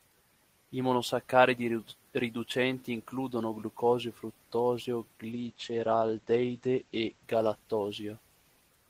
I monosaccaridi riducenti includono glucosio, fruttosio, gliceraldeide e galattosio.